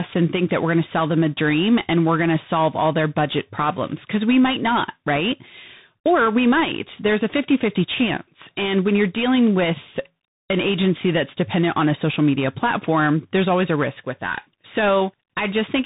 us and think that we're going to sell them a dream and we're going to solve all their budget problems because we might not, right? Or we might. There's a 50 50 chance. And when you're dealing with an agency that's dependent on a social media platform, there's always a risk with that. So I just think